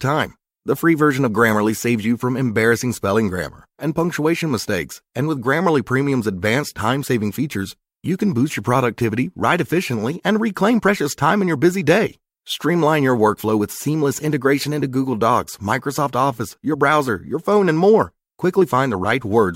time. The free version of Grammarly saves you from embarrassing spelling grammar and punctuation mistakes, and with Grammarly Premium's advanced time saving features, you can boost your productivity, write efficiently, and reclaim precious time in your busy day. Streamline your workflow with seamless integration into Google Docs, Microsoft Office, your browser, your phone, and more. Quickly find the right words